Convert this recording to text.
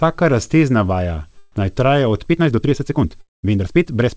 Vsaka raztezna vaja naj traja od petnajst do trideset sekund, vendar spet brez spremljajoče